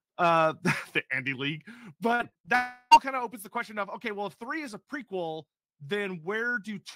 Uh, the Andy League, but that kind of opens the question of okay, well, if three is a prequel, then where do two